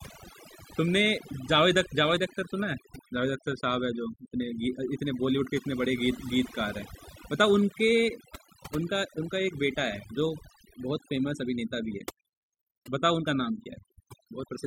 तुमने जावेद अख, जावेद अख्तर सुना है जावेद अख्तर साहब है जो इतने गी, इतने बॉलीवुड के इतने बड़े गीत गीतकार है बताओ उनके उनका उनका एक बेटा है जो बहुत फेमस अभिनेता भी है बताओ उनका नाम क्या है बहुत प्रसिद्ध